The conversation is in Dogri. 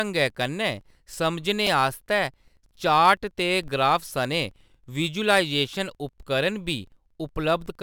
ढंगै कन्नै समझने आस्तै चार्ट ते ग्राफ सनै विजुअलाइजेशन उपकरण बी उपलब्ध